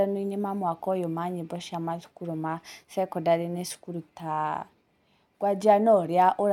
ma mwaka ũyũ ma nyĩmbo cia mathukuru ma thekondarĩ, nĩ cukuru ta, gwambia na ũrĩa